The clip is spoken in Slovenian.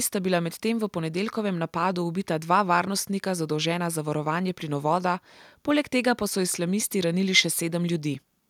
sta bila medtem v ponedeljkovem napadu ubita dva varnostnika, zadolžena za varovanje plinovoda, poleg tega pa so islamisti ranili še sedem ljudi.